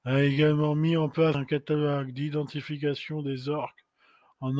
a également mis en place un catalogue d'identification des orques en